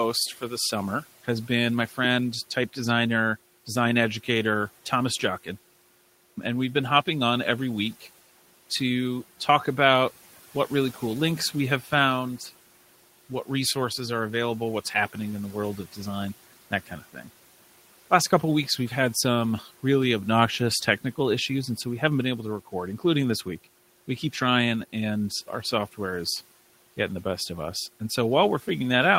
host for the summer has been my friend, type designer, design educator, Thomas Jockin. And we've been hopping on every week to talk about what really cool links we have found, what resources are available, what's happening in the world of design, that kind of thing. Last couple weeks, we've had some really obnoxious technical issues, and so we haven't been able to record, including this week. We keep trying, and our software is getting the best of us. And so while we're figuring that out,